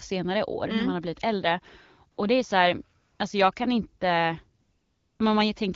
senare år när mm. man har blivit äldre. Och det är så här, alltså jag kan inte, om man tänker